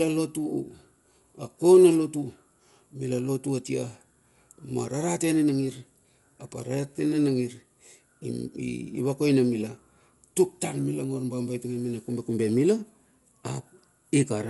lotu a kona lotu mila lotu atia ma rarate nina ngir apa rarate nina ngir, i vakoina mila, tuk tar mila ngor bambae utinge mena kubekube mila, ika